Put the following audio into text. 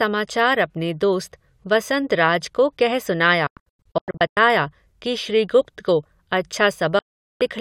समाचार अपने दोस्त, वसंतराज को कह सुनाया, और बताया, कि श्रीगुप्त को अच्छा सबक़